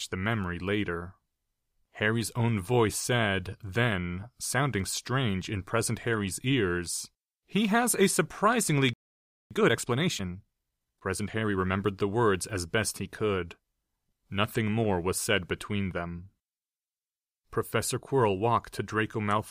the memory later. Harry's own voice said, then, sounding strange in present Harry's ears, He has a surprisingly good explanation. Present Harry remembered the words as best he could, Nothing more was said between them. Professor Quirrell walked to Draco Malfoy's